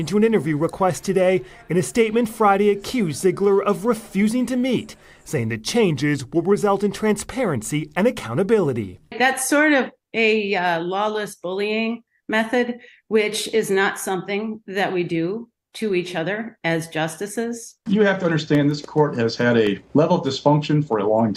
to an interview request today. In a statement Friday, accused Ziegler of refusing to meet, saying the changes will result in transparency and accountability. That's sort of a uh, lawless bullying method, which is not something that we do to each other as justices? You have to understand this court has had a level of dysfunction for a long